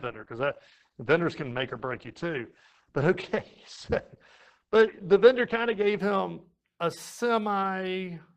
vendor? Because that vendors can make or break you too. But okay, so, but the vendor kind of gave him a semi